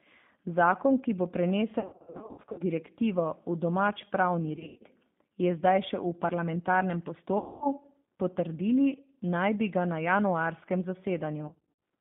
Zakon, ki bo prenesel evropsko direktivo v domač pravni red, je zdaj še v parlamentarnem postopku, potrdili naj bi ga na januarskem zasedanju.